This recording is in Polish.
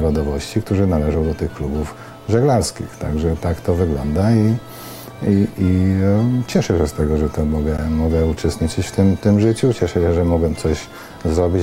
narodowości, którzy należą do tych klubów żeglarskich. Także tak to wygląda i i, i cieszę się z tego, że to mogę, mogę uczestniczyć w tym, tym życiu. Cieszę się, że mogłem coś zrobić